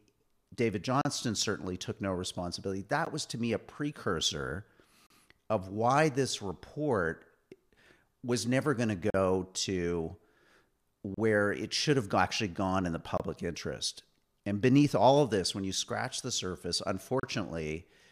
David Johnston certainly took no responsibility. That was to me a precursor of why this report was never going to go to where it should have actually gone in the public interest. And beneath all of this, when you scratch the surface, unfortunately,